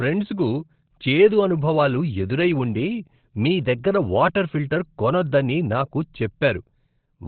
ఫ్రెండ్స్కు చేదు అనుభవాలు ఎదురై ఉండి, మీ దగ్గర వాటర్ ఫిల్టర్ కొనొద్దని నాకు చెప్పారు.